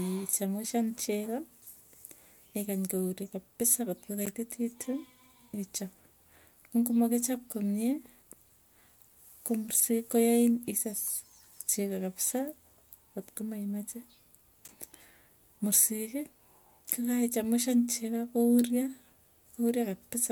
iichamushan chego, igany kouryo kapisa kotko kaitititu ichop. Ko ngo makichop komie ko mursik ko yain isas, chego kabsaa kotko maimache. Mursiki kokaichamushan chego kouryo kouryo kapisa